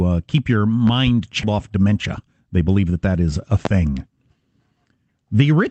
uh, keep your mind off dementia. They believe that that is a thing. The